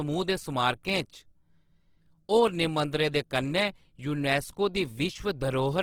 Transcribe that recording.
समूह् दे स्मारकै च होरनें मंदरें दे कन्नै यूनेस्को दी विश्व धरोह्र